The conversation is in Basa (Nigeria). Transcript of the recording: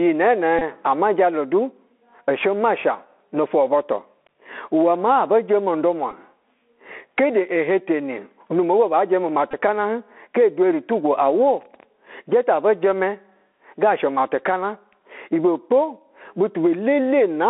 nɛɛnɛ ama jala du ishɛ masha nofwo butu uwɛ maa abu jɛmɛ nƌumwa kedi eheɧteni ndumwa go baa jɛmɛ umatikana hɧ? Ge dweri tugwo, awo ijɛtɛ abu gɛmɛ ga shɛ matikana. Ibepo butu belele naa